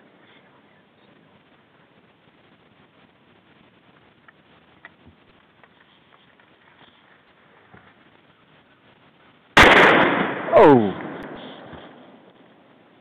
Oh!